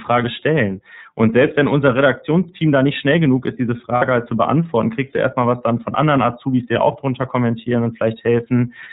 Frage stellen. Und selbst wenn unser Redaktionsteam da nicht schnell genug ist, diese Frage halt zu beantworten, kriegst du erstmal was dann von anderen Azubis, die auch drunter kommentieren und vielleicht helfen